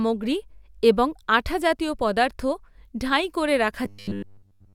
সামগ্রী, এবং, আঠা জাতীয় পদার্থ, ডাঁই, করে রাখা ছিল